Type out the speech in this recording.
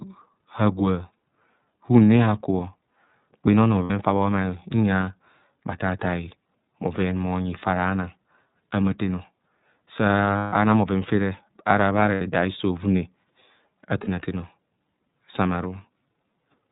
hagws. hunne aku, kpene onoo bboven fa bhomai nzia bhathaithai bhoven bhonyi fa ara anang ahumo athenọ sa anang bhoven ferr araa bhaa redaa hisi ovie, athen athen.